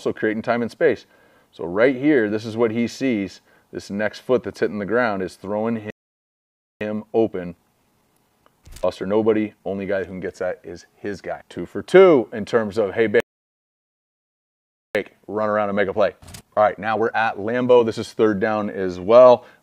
creating time and space. So right here, this is what he sees. This next foot that's hitting the ground is throwing him open Buster, or nobody. Only guy who gets that is his guy. Two for two in terms of, hey, Bake, run around and make a play. All right, now we're at Lambeau. This is third down as well.